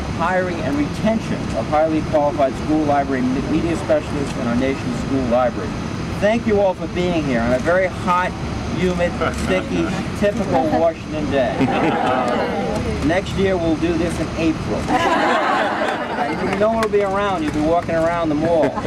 hiring and retention of highly qualified school library media specialists in our nation's school libraries. Thank you all for being here on a very hot, humid, sticky, typical Washington day. Uh, next year we'll do this in April. If you know it'll be around, you'll be walking around the mall.